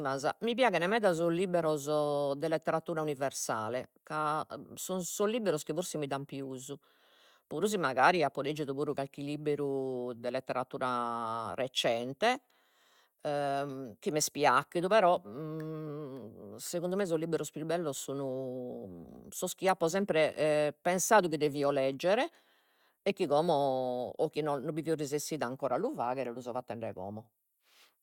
mi piaghen meda sos libberos de letteratura universale, ca sun sos libberos chi forsis mi dan pius, puru si mancari apo leggidu puru calchi libberu de letteratura recente chi m'est piacchidu, però segundu me sos libberos pius bellos sun sos chi apo sempre e pensadu chi devio leggere e chi como o chi no non bi fio resessida ancora a lu faghere e lu so fatende como